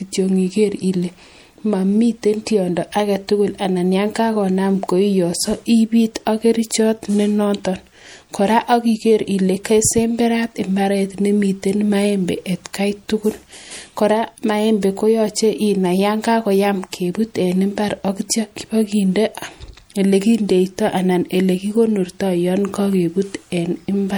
kityo iger ile mamitei tiondo age tugul anan yo kagonam koiyoso ibit ak kerichot ne noton. Kora akiger ile kaisemberat imbaret nemiten maembe etkai tugul. Kora maembe koyoche inai yo kagoyam kebut en imbar agityo kibaginde ele kindeitoi anan ele kigonortoi yon kogebut en imbar.